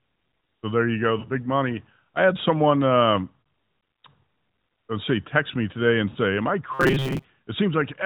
So there you go. The big money I had someone, uh, let's say, text me today and say, Am I crazy? It seems like